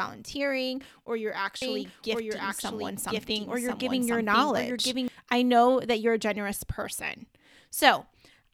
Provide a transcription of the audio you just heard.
volunteering or you're actually gifting someone something or you're giving your knowledge. I know that you're a generous person. So,